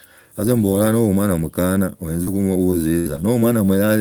Eso mbulanga noli omwana mokana oenza oenza wo uzitzanga noli omwana msyayi